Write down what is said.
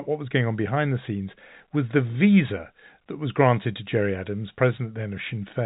what was going on behind the scenes, was the visa that was granted to Gerry Adams, president then of Sinn Féin.